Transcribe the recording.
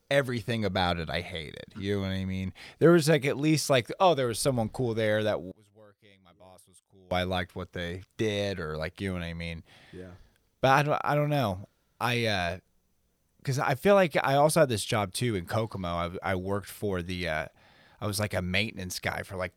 everything about it I hated. You know what I mean? There was like at least like oh there was someone cool there that was working. My yeah. boss was cool. I liked what they did or like you know what I mean? Yeah. But I don't I don't know. I uh cuz I feel like I also had this job too in Kokomo. I I worked for the uh I was like a maintenance guy for like